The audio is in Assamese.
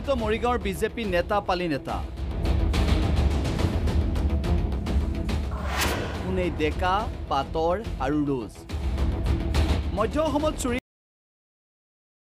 মৰিগাঁৱৰ বিজেপি নেতা পালি নেতা কোনেই ডেকা পাতৰ আৰু ৰোজ মধ্য অসমত চুৰি চিণ্ডিকেটৰ